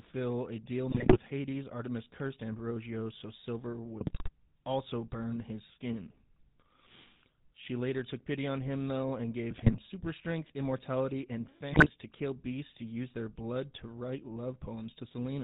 fulfill a deal made with Hades, Artemis cursed Ambrosio so silver would also burn his skin. She later took pity on him, though, and gave him super strength, immortality, and fangs to kill beasts to use their blood to write love poems to Selena.